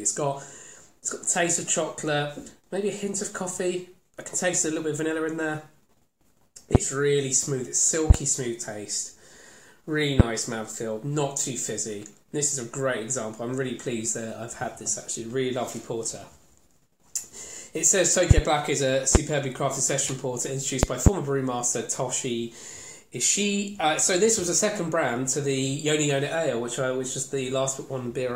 It's got it's got the taste of chocolate, maybe a hint of coffee. I can taste a little bit of vanilla in there. It's really smooth. It's silky smooth taste. Really nice mouthfeel, not too fizzy. This is a great example. I'm really pleased that I've had this actually. Really lovely porter. It says Tokyo Black is a superbly crafted session porter introduced by former brewmaster Toshi Ishii. Uh, so this was a second brand to the Yona Yona Ale, which I uh, which was the last one beer